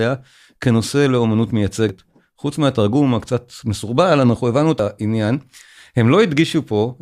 כנושא לאומנות מייצגת. חוץ מהתרגום הקצת מסורבל, אנחנו הבנו את העניין. הם לא הדגישו פה,